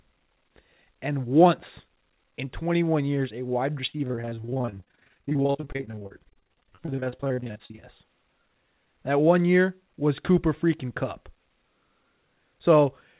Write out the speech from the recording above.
And once in 21 years, a wide receiver has won the Walter Payton Award for the best player in the FCS. That one year was Cooper freaking Kupp. So